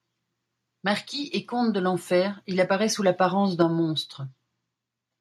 Marquis et comte de l'enfer, il apparait sous l'apparence d'un monstre.